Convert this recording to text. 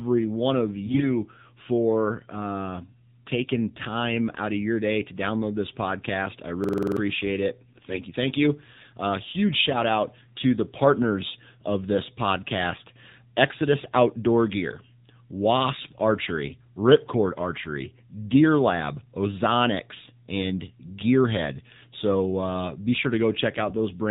every one of you for uh, taking time out of your day to download this podcast. I really appreciate it. Thank you. Thank you. Uh, huge shout out to the partners of this podcast Exodus Outdoor Gear, Wasp Archery, Ripcord Archery, Deer Lab, Ozonics, and Gearhead. So uh, be sure to go check out those